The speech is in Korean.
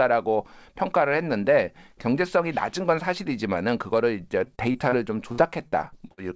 없다라고 평가를 했는데 경제성이 낮은 건 사실이지만은 그거를 이제 데이터를 좀 조작했다 뭐 이렇게